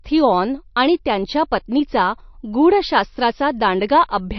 थिऑन आणि त्यांच्या पत्नीचा गूढशास्त्राचा दांडगा अभ्यास